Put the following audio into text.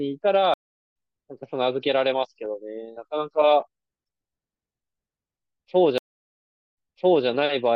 にいたら、なんかその預けられますけどね。なかなか、そうじゃない場